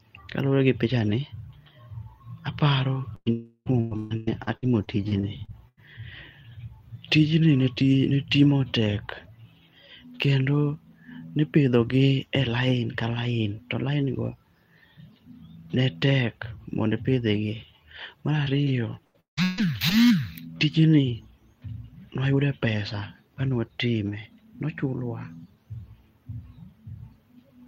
Kaluwore gi pichani, aparo kinde mokwongo mane atimo tijni. Tijni ne timo tek, kendo nipidhogi e lain ka lain, to lain go netek mondo ipidhe gi. Marariyo, tijni nwayude pesa ka nwatime, nochulwa.